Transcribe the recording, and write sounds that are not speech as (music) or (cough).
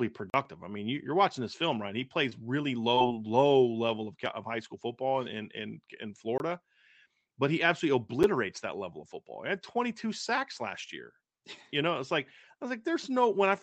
productive. I mean, you, are watching this film, Ryan. He plays really low, low level of, of high school football in, in in in Florida, but he absolutely obliterates that level of football. He had 22 sacks last year. (laughs) You know, it's like I was like, there's no. When I